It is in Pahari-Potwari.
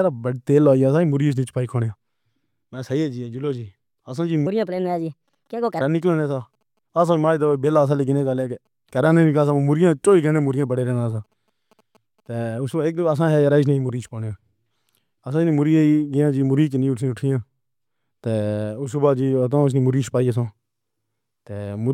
دل آئی ہے۔ سائیں مرغے نیچے کھانا۔ میں سہی ضلع۔ اصل جی مرغے پلایاں ہے جی۔ کیں کو کرن نکلنے تھا۔ آسمان دیکھ بیلہ سلگن کالے کرن نکلاؤے مرغے کو مرغے پڑ رہا تھا۔ اُسے اصل جانی مرغی پانے واسانی مرغی کی زندگی شُکلی۔ اُتھیا صبح جی اُتھاں مرغی پایسوں